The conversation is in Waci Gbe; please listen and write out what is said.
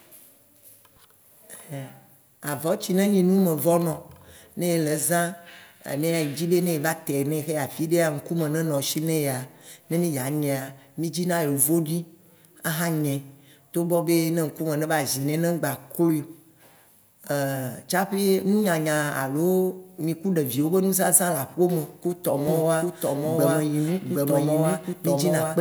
Avɔ ci ne nye numevɔ nɔ, ne ele zã, alea ye dzi be ne ye va tae ne ye xɔ yi afiɖea, ŋkume nenɔ si ne yea, ne mì ya nyea. mì dzina yovoɖi axa nyaɛ togbɔ be ne ŋkume ne ba zi nɛ, ne ŋgba klo. Tsaƒe nunyanya alo mì ku ɖeviwo be nuzãzã le axome ku tɔ mɔwoa, gbemeyinu ku tɔ mɔwoa, mì dzina